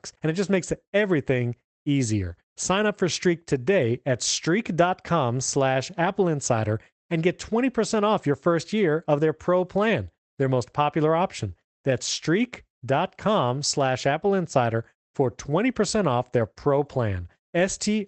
And it just makes everything easier. Sign up for Streak today at streak.com slash Apple Insider and get 20% off your first year of their pro plan, their most popular option. That's streak.com slash Apple Insider for 20% off their pro plan.